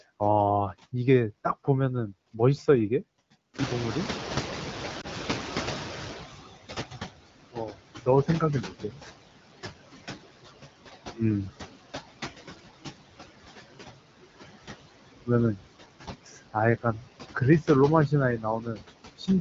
어 이게 딱 보면은 멋있어 이게 이 동물이 어 너 생각엔 어때? 음 그러면은 아 약간 그리스 로마 신화에 나오는